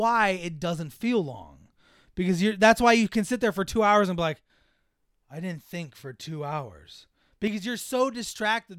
why it doesn't feel long. Because you're that's why you can sit there for 2 hours and be like, I didn't think for 2 hours. Because you're so distracted